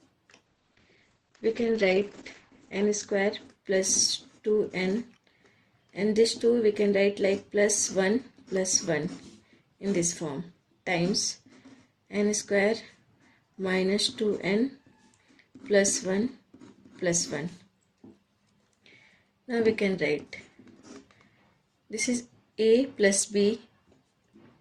we can write n square plus 2n and this 2 we can write like plus 1 plus 1 in this form times n square minus 2n plus 1 plus 1 now we can write this is a plus b